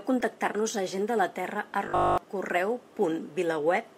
contactar-nos a gentdelaterra@correu.vilaweb.com